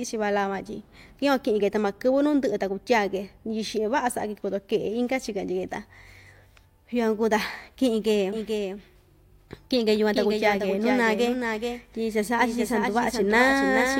chiꞌin vala van tyi keyukuan kiꞌin‑ke tama kɨvɨ nuu ndɨꞌɨ ta kutyaa‑ke yɨxeꞌe vaꞌa saꞌa‑ke koto keꞌe inka‑chi katyi‑ke ta yukuan kuu ta kiꞌin‑ke kiꞌin‑ke, kuyuan ta kutyaa‑ke nuu naa‑ke tyi cha saꞌa‑chi tyi sanduvaꞌa‑chi naa‑chi